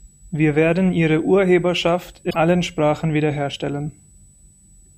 Wir werden Ihre Urheberschaft in allen Sprachen wiederherstellen.